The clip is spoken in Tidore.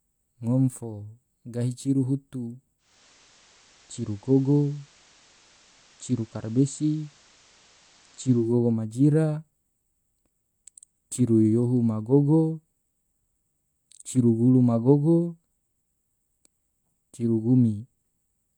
ngom fo gahi ciru hutu, ciru gogo, ciru karbesi, ciru gogo ma jira, ciru yohu ma gogo, ciru gulu ma gogo, ciru gumi.